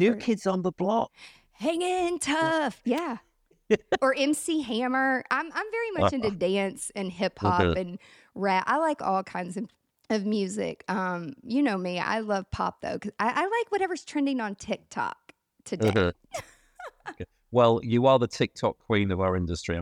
New first. Kids on the Block. Hanging tough, yeah. or MC Hammer. I'm I'm very much into uh-huh. dance and hip hop and rap. I like all kinds of of music. Um, you know me. I love pop though because I, I, like whatever's trending on TikTok today. Mm-hmm. Well, you are the TikTok queen of our industry, I